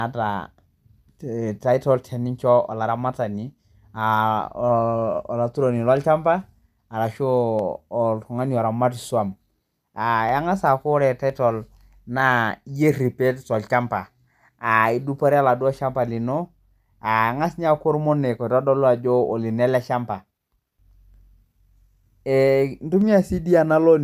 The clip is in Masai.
maata olchani tenincho olaramatani, olaturoni lolchamba aashu oltung'ani oramat iswam. Kengas' aaku kore title naa ijo erepet tolchamba, engas aaku idupore oladuo shamba lino, kengas aaku ormoniek lino ele shamba intumia sii ena loan